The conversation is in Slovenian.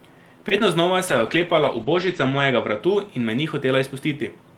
Vedno znova se je oklepala ubožica mojega vratu in me ni hotela izpustiti.